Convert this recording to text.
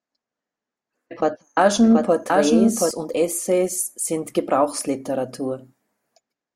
Reportagen, Porträts und Essays sind Gebrauchsliteratur.